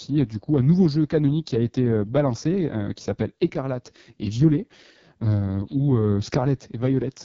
aussi du coup un nouveau jeu canonique qui a été euh, balancé, euh, qui s'appelle Écarlate et Violet. Euh, ou Scarlet et Violet.